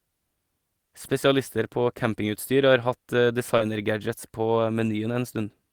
Spesialister på campingutstyr har hatt designergadgets på menyen en stund.